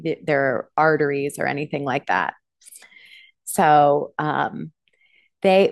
their arteries or anything like that. So um they